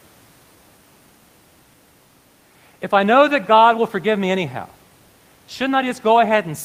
if I know that God will forgive me anyhow, shouldn't I just go ahead and